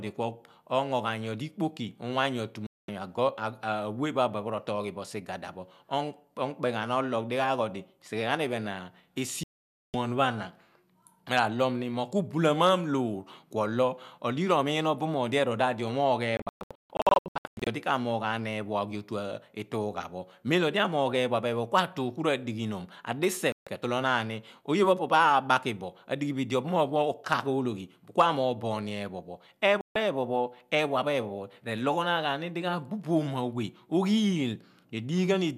odi kuongo ghan nyo di ikpoki uwaya atuumuwayu a wẹ pho a buphe pho roo tooghi bo sighe a sighada pho kuo okpe ghan oloogh dighaagh odi. Sighe ghan iphen esi rukuumuuan phọ ana mi ra loom ni mo kubulamaam loor, kuọlọ yira omiin obumoony di erool daạ di o moogh ephua pho oobaki dio di ka moogh ghaani eephuạ oghiani otua ituugha pho meem eliọo di a moogh ephua phe phen pho kua tuugh ku radighi nom adiseph ke tolonaan ni oye pho opo pho aabakibo, udi ghi bo idi obuumoony pho ukaagh ologhi kua moogh booni ephua pho. Ephua ephen pho, eeghua pho ephen pho r'elogho naan ghani dighaagh bu boom awe. Oghiil redighighan